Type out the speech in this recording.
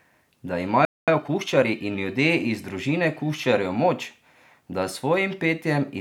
Da imajo kuščarji in ljudje iz družine kuščarjev moč, da s svojim petjem